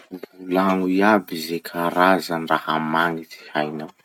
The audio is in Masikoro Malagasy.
Volagno iaby ze karazan-draha magnitsy hainao.